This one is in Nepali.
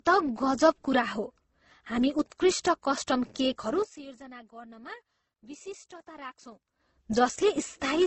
त गजब कुरा हो! हामी उत्कृष्ट कस्टम केकहरू सिर्जना गर्नमा विशिष्टता राख्छौँ जसले स्थायी